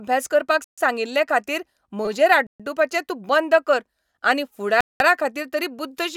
अभ्यास करपाक सांगिल्लेखातीर म्हजेर आड्डूपाचे तूं बंद कर आनी फुडाराखातीर तरी बुद्द शीक.